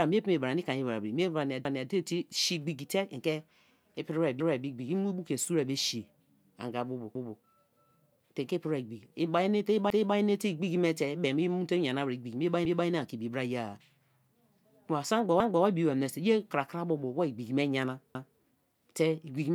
mie bem bra shei igbiki te ipir wer be igbiki. imu i bu ke sun wer be shei anga bu bu te ke ipri wer be igbiki, i bai nete igbiki me te i bei i mu te nyana wia ta igbiki i mai nete ake ibi bra ye-a. kma sak memgba wa bii bai menso ye wa krakra bu bo wa igbiki me nyana te igbiki